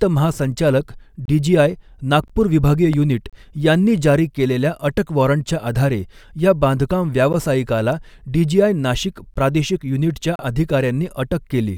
महासंचालक, डीजीआय, नागपूर विभागीय युनिट यांनी जारी केलेल्या अटक वॊरंटच्या आधारे या बांधकाम व्यावसायिकाला, डीजीआय, नाशिक प्रादेशिक युनिटच्या अधिकाऱ्यांनी अटक केली.